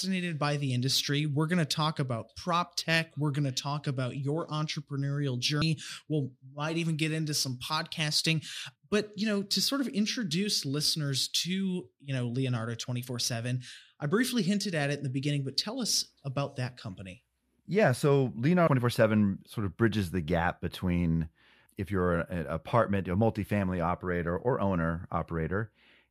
fascinated by the industry. We're going to talk about prop tech. We're going to talk about your entrepreneurial journey. We'll might even get into some podcasting. But, you know, to sort of introduce listeners to, you know, Leonardo 24 7, I briefly hinted at it in the beginning, but tell us about that company. Yeah. So, Leonardo 24 7 sort of bridges the gap between if you're an apartment, a multifamily operator or owner operator,